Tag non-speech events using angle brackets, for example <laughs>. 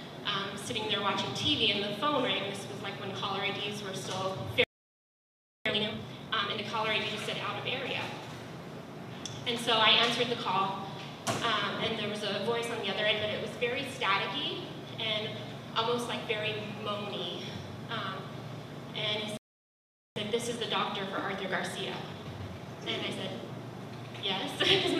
um, sitting there watching TV, and the phone rang. This was like when caller IDs were still fairly new. Um, and the caller ID said out of area. And so I answered the call, um, and there was a voice on the other end, but it was very staticky and almost like very moany. Um, and he said, this is the doctor for Arthur Garcia. And I said, yes, because <laughs>